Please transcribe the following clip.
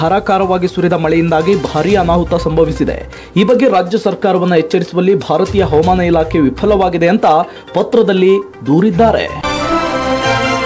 ಧಾರಾಕಾರವಾಗಿ ಸುರಿದ ಮಳೆಯಿಂದಾಗಿ ಭಾರೀ ಅನಾಹುತ ಸಂಭವಿಸಿದೆ ಈ ಬಗ್ಗೆ ರಾಜ್ಯ ಸರ್ಕಾರವನ್ನು ಎಚ್ಚರಿಸುವಲ್ಲಿ ಭಾರತೀಯ ಹವಾಮಾನ ಇಲಾಖೆ ವಿಫಲವಾಗಿದೆ ಅಂತ ಪತ್ರದಲ್ಲಿ ದೂರಿದ್ದಾರೆ